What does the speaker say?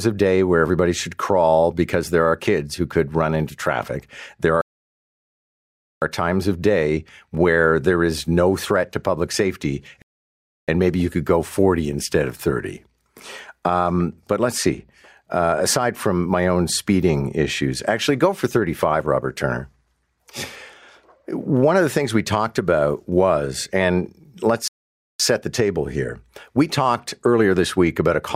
of day where everybody should crawl because there are kids who could run into traffic. There are times of day where there is no threat to public safety, and maybe you could go 40 instead of 30. Um, but let's see. Uh, aside from my own speeding issues, actually go for 35, Robert Turner. One of the things we talked about was, and let's set the table here. We talked earlier this week about a